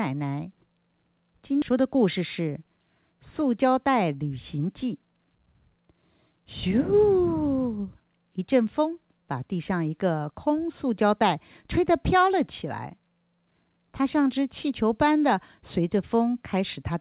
奶奶。今的故事是《塑胶袋旅行记》。咻！一阵风把地上一个空塑胶袋吹得飘了起来，它像只气球般的随着风开始它